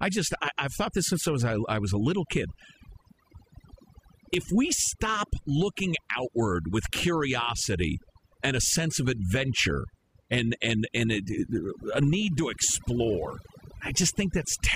I just, I, have thought this since I was, I, I was a little kid. If we stop looking outward with curiosity and a sense of adventure and and and a, a need to explore, I just think that's